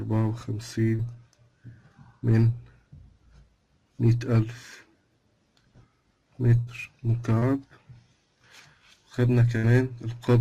أربعة وخمسين من مئة ألف متر مكعب خدنا كمان القدم